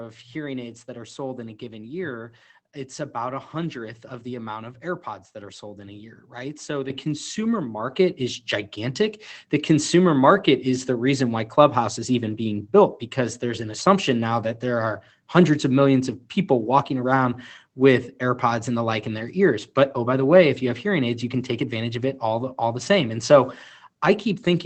of hearing aids that are sold in a given year, it's about a hundredth of the amount of AirPods that are sold in a year, right? So the consumer market is gigantic. The consumer market is the reason why Clubhouse is even being built because there's an assumption now that there are hundreds of millions of people walking around with AirPods and the like in their ears. But oh, by the way, if you have hearing aids, you can take advantage of it all the, all the same. And so I keep thinking